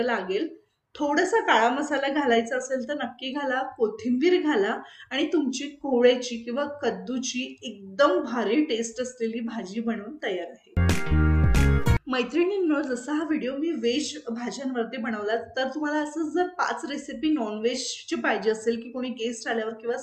लागेल थोडासा काळा मसाला घालायचा असेल तर नक्की घाला कोथिंबीर घाला आणि तुमची कोवळ्याची किंवा कद्दूची एकदम भारी टेस्ट असलेली भाजी बनवून तयार आहे मैत्रिणींनो जसा हा व्हिडिओ मी व्हेज भाज्यांवरती बनवला तर तुम्हाला असं जर पाच रेसिपी नॉनव्हेजची पाहिजे असेल की कोणी गेस्ट आल्यावर किंवा